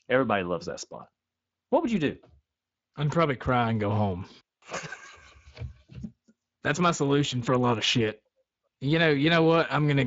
everybody loves that spot. What would you do? I'd probably cry and go home. That's my solution for a lot of shit. You know, you know what? I'm gonna I'm